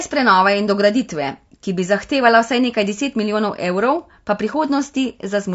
prenove in dograditve, ki bi zahtevala vsaj nekaj deset milijonov evrov, pa prihodnosti za